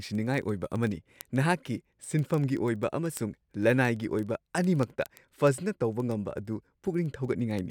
ꯆꯤꯡꯁꯤꯟꯅꯤꯡꯉꯥꯏ ꯑꯣꯏꯕ ꯑꯃꯅꯤ ꯫ ꯅꯍꯥꯛꯀꯤ ꯁꯤꯟꯐꯝꯒꯤ ꯑꯣꯏꯕ ꯑꯃꯁꯨꯡ ꯂꯅꯥꯏꯒꯤ ꯑꯣꯏꯕ ꯑꯅꯤꯃꯛꯇ ꯐꯖꯅ ꯇꯧꯕ ꯉꯝꯕ ꯑꯗꯨ ꯄꯨꯛꯅꯤꯡ ꯊꯧꯒꯠꯅꯤꯡꯉꯥꯏꯅꯤ